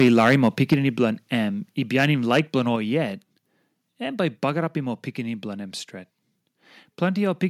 ilarim o pikini blan em, ibianim like blan o yet, and by bagarapim o pikini blan em stret. Plenty o